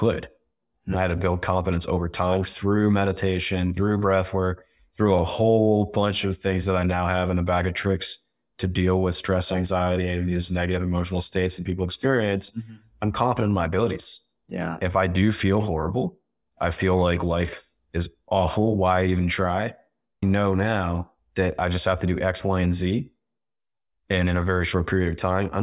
could and how to build confidence over time through meditation, through breath work, through a whole bunch of things that I now have in a bag of tricks to deal with stress, anxiety, and these negative emotional states that people experience. Mm-hmm. I'm confident in my abilities. Yeah. If I do feel horrible, I feel like life is awful. Why even try? You know now that I just have to do X, Y, and Z. And in a very short period of time, I'm